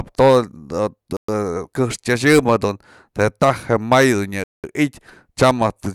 ma'abë këxtyaxë mëjk dun je taj je may tyam mëjk